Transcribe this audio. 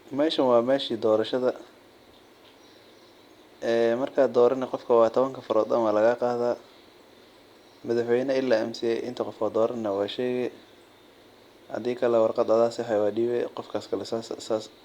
Meeshan waa meesha dorashada qofka markaad dorani faraha ayaa lagaa qaada madax weynaha ilaa kan oogu hose ayaa